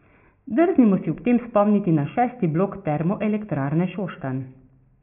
Drznimo si ob tem spomniti na šesti blok Termoelektrarne Šoštanj.